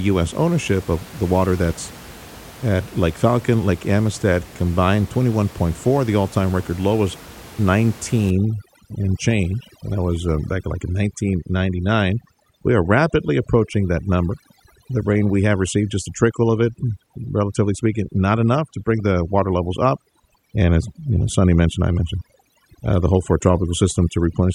U.S. ownership of the water that's at Lake Falcon, Lake Amistad combined. 21.4. The all-time record low was 19 and change, and that was um, back in like 1999. We are rapidly approaching that number. The rain we have received, just a trickle of it, relatively speaking, not enough to bring the water levels up. And as you know, Sonny mentioned, I mentioned, uh, the whole for tropical system to replenish